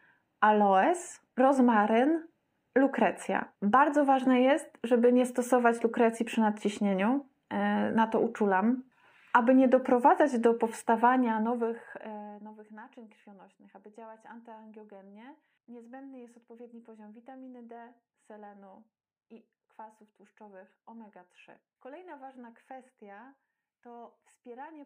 aloes, rozmaryn, Lukrecja. Bardzo ważne jest, żeby nie stosować lukrecji przy nadciśnieniu, e, na to uczulam, aby nie doprowadzać do powstawania nowych, e, nowych naczyń krwionośnych, aby działać antyangiogennie, niezbędny jest odpowiedni poziom witaminy D, selenu i kwasów tłuszczowych omega-3. Kolejna ważna kwestia to wspieranie